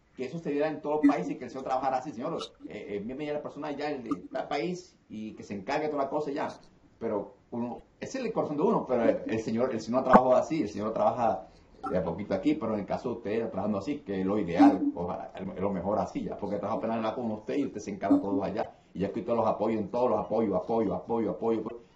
que eso se diera en todos los países y que el Señor trabajara así, señor, eh, eh, Bienvenida eh, la persona ya en país y que se encargue de toda la cosa ya pero uno, es el corazón de uno, pero el, Señor, el Señor trabaja así, el Señor trabaja de a poquito aquí, pero en el caso de usted trabajando así, que es lo ideal, ojalá, es lo mejor así, ya, porque trabaja la con usted y usted se encarga todos allá, y ya que todos los apoyos, en todos los apoyos, apoyo, apoyo, apoyo, pues,